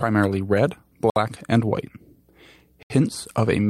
primarily red, black, and white. Hints of a